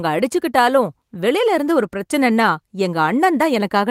அடிச்சுக்கிட்டாலும் வெளியில இருந்து ஒரு பிரச்சனைன்னா எங்க அண்ணன் தான் எனக்காக